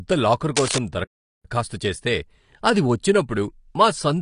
పెద్ద లాకర్ కోసం దరఖాస్తు చేస్తే అది వచ్చినప్పుడు మా